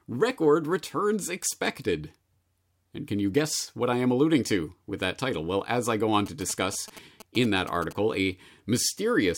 Record Returns Expected. And can you guess what I am alluding to with that title? Well, as I go on to discuss in that article, a mysterious